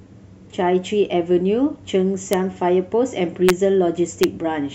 Chai Chee Avenue Cheng San Fire Post and Prison Logistic Branch